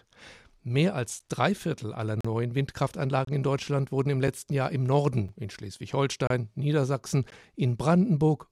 Mehr als drei Viertel aller neuen Windkraftanlagen in Deutschland wurden im letzten Jahr im Norden, in Schleswig-Holstein, Niedersachsen, in Brandenburg